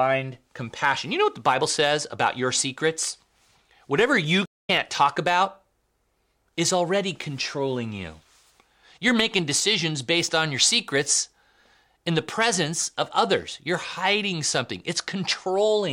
find compassion. You know what the Bible says about your secrets? Whatever you can't talk about is already controlling you. You're making decisions based on your secrets in the presence of others. You're hiding something, it's controlling